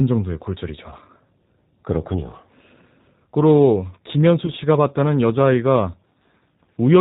정도의 골절이죠. 그렇군요. 고로 김현수 씨가 봤다는 여자아이가 우혁이일